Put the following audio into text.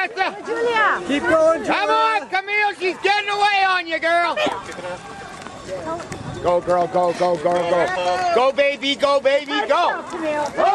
that's the... Julia! Keep going, Julia! Come on, Camille, she's getting away! Go, girl, go, go, girl, go. Go, baby, go, baby, go. Go.